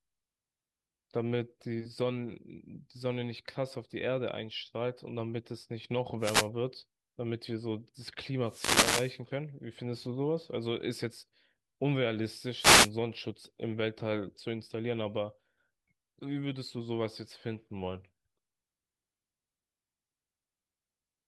Damit die Sonne, die Sonne nicht krass auf die Erde einstrahlt und damit es nicht noch wärmer wird, damit wir so das Klimaziel erreichen können. Wie findest du sowas? Also ist jetzt unrealistisch, so einen Sonnenschutz im Weltall zu installieren, aber wie würdest du sowas jetzt finden wollen?